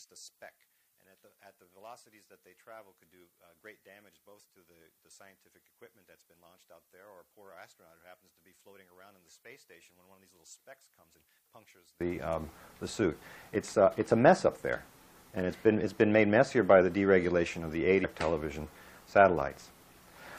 just a speck and at the, at the velocities that they travel could do uh, great damage both to the, the scientific equipment that's been launched out there or a poor astronaut who happens to be floating around in the space station when one of these little specks comes and punctures the, um, the suit. It's, uh, it's a mess up there. And it's been, it's been made messier by the deregulation of the 80s direct television satellites.